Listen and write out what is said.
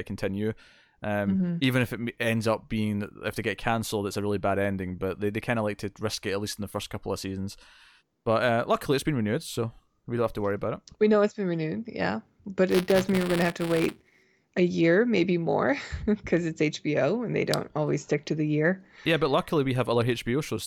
a continue, um, mm-hmm. even if it ends up being if they get cancelled, it's a really bad ending. But they, they kind of like to risk it at least in the first couple of seasons. But uh, luckily, it's been renewed, so we don't have to worry about it. We know it's been renewed, yeah. But it does mean we're going to have to wait a year, maybe more, because it's HBO and they don't always stick to the year. Yeah, but luckily we have other HBO shows